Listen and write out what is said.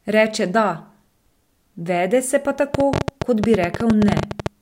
Reče da, vede pa se tako, kot bi rekel ne.